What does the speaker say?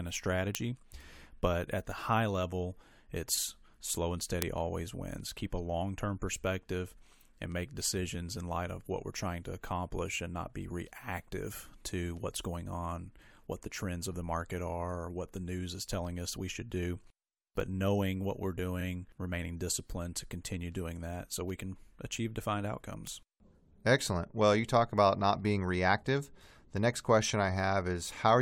and a strategy. But at the high level, it's slow and steady always wins. Keep a long term perspective and make decisions in light of what we're trying to accomplish and not be reactive to what's going on what the trends of the market are or what the news is telling us we should do, but knowing what we're doing, remaining disciplined to continue doing that so we can achieve defined outcomes. Excellent. Well, you talk about not being reactive. The next question I have is how are